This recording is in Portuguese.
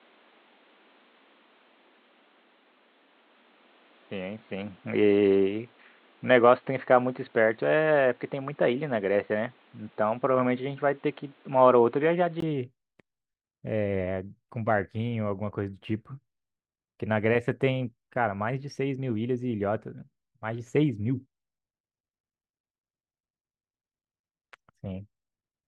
Sim, sim. E o negócio tem que ficar muito esperto é porque tem muita ilha na Grécia, né? Então provavelmente a gente vai ter que, uma hora ou outra, viajar de é, com barquinho, alguma coisa do tipo. Que na Grécia tem, cara, mais de 6 mil ilhas e ilhotas. né? Mais de 6 mil. Sim.